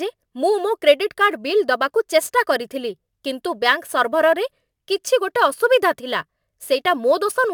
ଯେ ମୁଁ ମୋ' କ୍ରେଡିଟ୍ କାର୍ଡ଼୍ ବିଲ୍ ଦବାକୁ ଚେଷ୍ଟା କରିଥିଲି କିନ୍ତୁ ବ୍ୟାଙ୍କ୍ ସର୍ଭରରେ କିଛି ଗୋଟେ ଅସୁବିଧା ଥିଲା । ସେଇଟା ମୋ' ଦୋଷ